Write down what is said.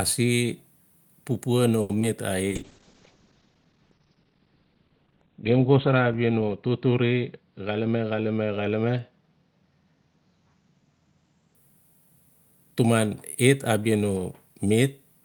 Ase papua no met a et. Gem xosara abia no totore xalame-xalame-xalame. atumaan et abia no met.